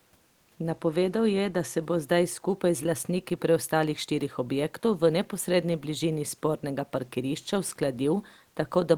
Napovedal je, da se bo zdaj skupaj z lastniki preostalih štirih objektov v neposredni bližini spornega parkirišča uskladil, tako da